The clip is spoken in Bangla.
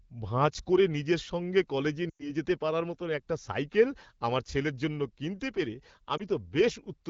ভাঁজ করে নিজের সঙ্গে কলেজে যেতে পারার মতো একটা সাইকেল আমার ছেলের জন্য কিনতে পেরে আমি তো বেশ উত্তেজিত